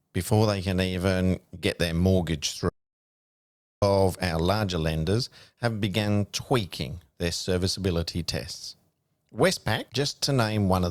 before they can even get their mortgage through. of our larger lenders have begun tweaking their serviceability tests. Westpac, just to name one of